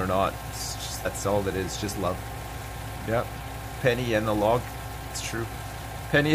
or not. Just, that's all it is. Just love. Yep. Penny and the log. It's true. Penny